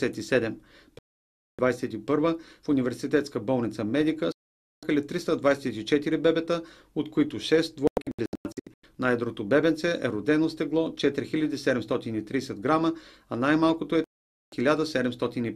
157. През 2021 в университетска болница Медика проплакали 324 бебета, от които 6 двойки близнаци. Най-дрото бебенце е родено с тегло 4730 грама, а най-малкото е 1750